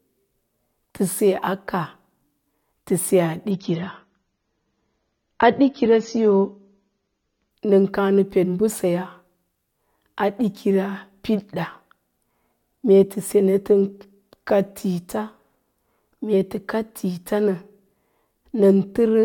tə se a kaa, tə se a ɗikira, a dikirasiyo nən káá nə ped mbəseyaa a ɗikira piɗɗa, mee tə se nə tən kaɗ tiita, mee tə kaɗ tiitanə nən tərə